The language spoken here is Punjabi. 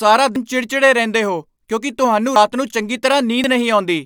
ਸਾਰਾ ਦਿਨ ਚਿੜਚਿੜੇ ਰਹਿੰਦੇ ਹੋ ਕਿਉਂਕਿ ਤੁਹਾਨੂੰ ਰਾਤ ਨੂੰ ਚੰਗੀ ਤਰ੍ਹਾਂ ਨੀਂਦ ਨਹੀਂ ਆਉਂਦੀ।